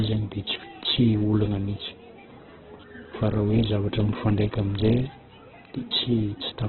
zagny dia tsy olagna mihitsy. Fa raha hoe zavatra mifandraika amin'izay, dia tsy, tsy